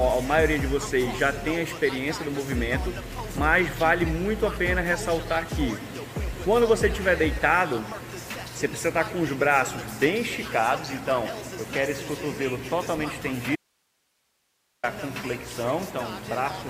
a maioria de vocês já tem a experiência do movimento, mas vale muito a pena ressaltar que quando você estiver deitado, você precisa estar com os braços bem esticados, então eu quero esse cotovelo totalmente estendido, ficar com flexão, então braço